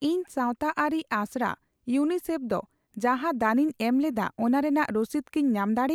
ᱤᱧ ᱥᱟᱣᱛᱟ ᱟᱹᱨᱤ ᱟᱥᱲᱟ ᱤᱭᱩᱮᱱᱟᱭᱥᱤᱤᱮᱯᱷ ᱫᱚ ᱡᱟᱦᱟᱸ ᱫᱟᱱᱤᱧ ᱮᱢᱞᱮᱫᱟ ᱚᱱᱟ ᱨᱮᱱᱟᱜ ᱨᱚᱥᱤᱫ ᱠᱤᱧ ᱧᱟᱢ